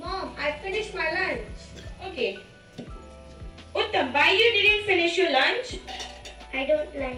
Mom, I finished my lunch. Okay. Uttam, why you didn't finish your lunch? I don't like.